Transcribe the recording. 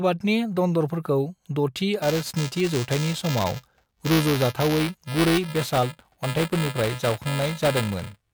औरंगाबादनि दन्दरफोरखौ 6थि आरो 7थि जौथायनि समाव रुजुजाथावयै गुरै बेसाल्ट अन्थायनिफ्राय जावखांनाय जादों मोन।